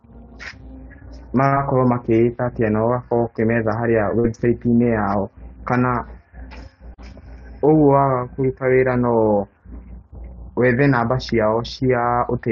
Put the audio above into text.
marakorwo makĩĩta atĩa na ũgũkĩmetha harĩa website -inĩ yao. Kana ũguo waga kũruta wĩra no wethe namba ciao cia